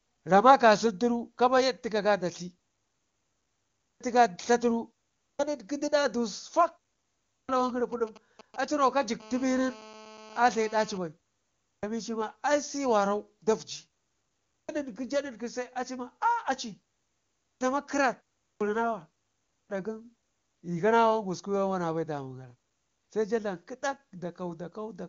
ramma kasen tunu kapayad tika ga dadi yadtikage dlatanu na ditki dedadus fak lawan gəri pidum aciro ka jikte benina dlayi daci ba naramici ma ai se warau daugi digki ja dikti se acima aa aci, wadlama kratwa vərinawa gadda gɗn l'kanawan ƙusku yuwunja nabai damungara seja dlam kədak dakau dakau